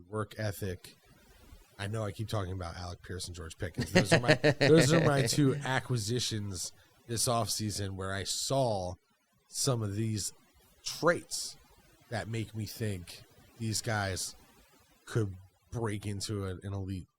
work ethic. I know I keep talking about Alec Pierce and George Pickens. Those are my those are my two acquisitions this offseason where I saw some of these traits that make me think these guys could break into a, an elite